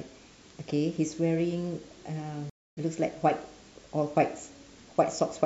okay he's wearing um it looks like white all whites white socks